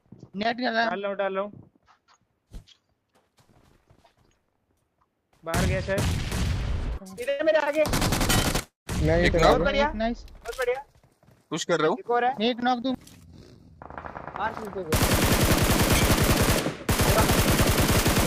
net डाल रहा हूं डाल रहा बाहर गया सर इधर है मेरे आगे नहीं बहुत बढ़िया नाइस बहुत बढ़िया पुश कर रहा हूं एक और है एक नॉक दूं मार चल तू